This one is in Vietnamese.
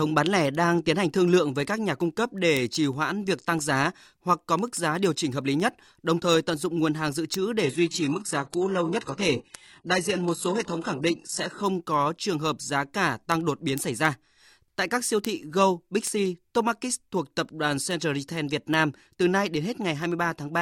thống bán lẻ đang tiến hành thương lượng với các nhà cung cấp để trì hoãn việc tăng giá hoặc có mức giá điều chỉnh hợp lý nhất, đồng thời tận dụng nguồn hàng dự trữ để duy trì mức giá cũ lâu nhất có thể. Đại diện một số hệ thống khẳng định sẽ không có trường hợp giá cả tăng đột biến xảy ra tại các siêu thị Go, Big C, Tomakis thuộc tập đoàn Central Retail Việt Nam từ nay đến hết ngày 23 tháng